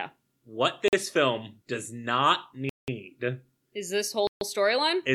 What this film does not need is this whole storyline is